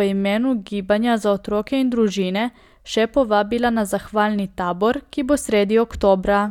v imenu Gibanja za otroke in družine še povabila na zahvalni tabor, ki bo sredi oktobra.